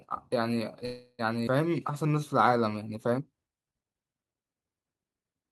يعني يعني فاهم أحسن ناس في العالم يعني فاهم